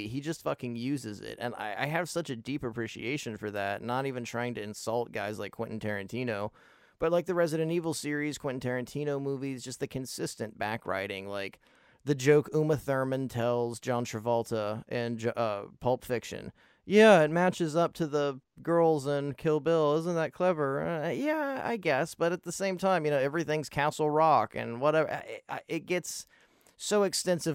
He just fucking uses it. And I, I have such a deep appreciation for that, not even trying to insult guys like Quentin Tarantino but like the Resident Evil series, Quentin Tarantino movies, just the consistent backriding, like the joke Uma Thurman tells John Travolta in uh, Pulp Fiction. Yeah, it matches up to the girls in Kill Bill. Isn't that clever? Uh, yeah, I guess. But at the same time, you know, everything's Castle Rock and whatever. It, it gets so extensively